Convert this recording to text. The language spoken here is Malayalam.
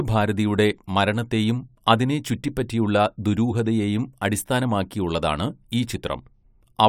ദിവ്യഭാരതിയുടെ മരണത്തെയും അതിനെ ചുറ്റിപ്പറ്റിയുള്ള ദുരൂഹതയെയും അടിസ്ഥാനമാക്കിയുള്ളതാണ് ഈ ചിത്രം,